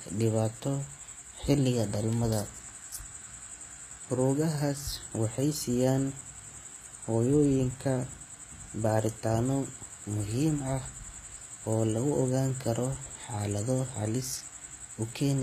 dhibaato xilliga dhalmada. Rugahaas waxay siiyaan hooyooyinka baaritaanno muhiim ah oo lagu ogaan karo xaalado halis u keeni